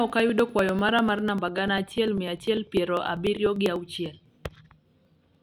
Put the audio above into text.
ok ayudo kwayo mara mar namba gana achiel mia achiel piero abiriyo gi auchiel